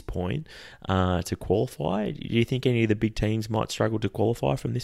point uh, to qualify. Do you think any of the big teams might struggle to qualify from this